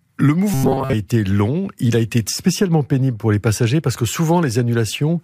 le mouvement a été long, il a été spécialement pénible pour les passagers parce que souvent les annulations